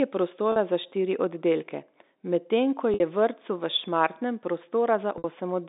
je prostora za štiri oddelke, medtem ko je vrtcu v Šmartnem prostora za osem